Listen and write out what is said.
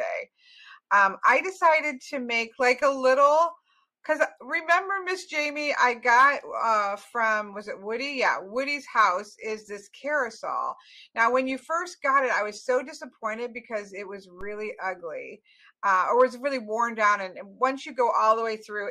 day um, i decided to make like a little because remember, Miss Jamie, I got uh, from, was it Woody? Yeah, Woody's house is this carousel. Now, when you first got it, I was so disappointed because it was really ugly uh, or was really worn down. And once you go all the way through,